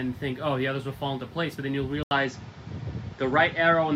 then think, oh, the others will fall into place. But then you'll realize the right arrow and the